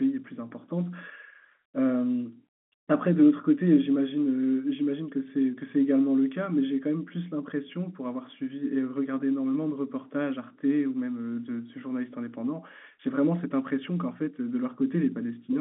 pays est plus importante euh, après, de l'autre côté, j'imagine euh, j'imagine que c'est que c'est également le cas, mais j'ai quand même plus l'impression, pour avoir suivi et regardé énormément de reportages Arte ou même euh, de, de journalistes indépendants, j'ai vraiment cette impression qu'en fait, de leur côté, les Palestiniens